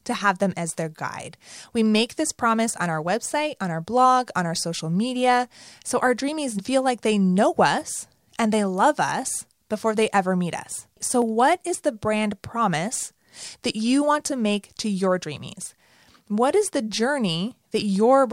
to have them as their guide. We make this promise on our website, on our blog, on our social media, so our dreamies feel like they know us and they love us before they ever meet us. So, what is the brand promise that you want to make to your dreamies? What is the journey that your